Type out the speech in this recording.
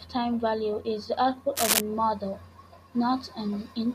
Time Value is the output of a model, not an